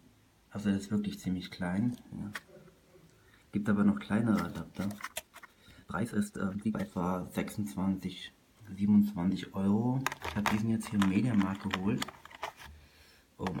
Also das ist wirklich ziemlich klein. Ja. Gibt aber noch kleinere Adapter. Preis ist, äh, liegt bei etwa 26, 27 Euro. Ich habe diesen jetzt hier im Mediamarkt geholt, um